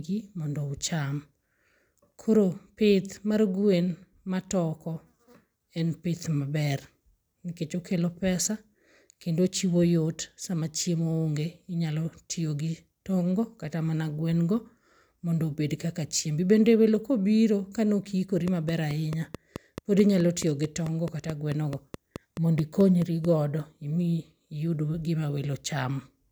mondo ucham. Koro pith mar gwen matoko en pith maber nikech okelo pesa kendo ochiwo yot sama chiemo onge. Inyalo tiyo gi tong'go kata mana gwen go mondo obed kaka chiembi. Bende welo kobiro kane ok ikori maber ahinya pod inyalo tiyo gi tong' go kata gweno go mondo ikonyri godo imi iyud gima welo cham.